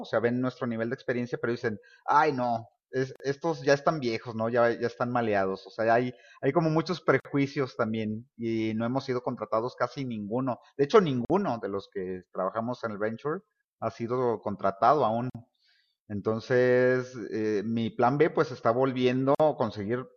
o sea, ven nuestro nivel de experiencia, pero dicen, ay no, es, estos ya están viejos, ¿no? Ya, ya están maleados. O sea, hay hay como muchos prejuicios también y no hemos sido contratados casi ninguno. De hecho, ninguno de los que trabajamos en el venture ha sido contratado aún. Entonces, eh, mi plan B pues está volviendo a conseguir